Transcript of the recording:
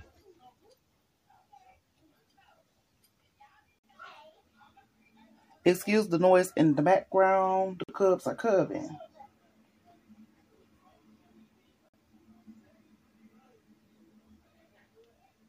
Excuse the noise in the background. The cubs are cubbing.